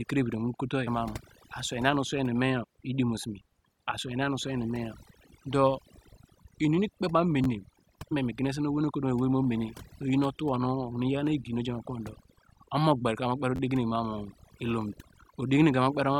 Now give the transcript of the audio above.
ekre vivi mu koto oyi, oyi ma mu aswei na nu oswei nu me yor mi blemase, aswei na nu oswei nu me yor do inum nu ikpe baw menen me miginese owei nu ekoto ni iyinu uto wo nu owene yaw nu egi nu ojama okuwo du omomogber ka mu kperi odegineye ma mu elomtu odeginey ka mu kperi